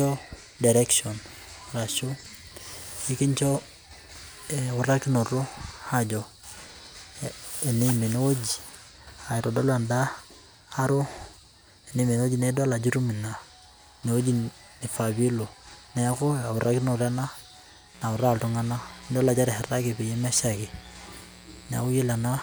eutakino ajo eniim enewueji aitodol emda arrow na. Itum ifaa pilo neaku eutakino ena niutaa ltunganak idol ajo eteshetaki pemeshaki neaku iyolo ena.